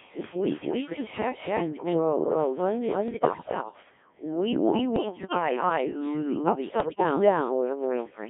If we can protect and grow the fund itself, we won't be tied to the ups and downs of oil prices.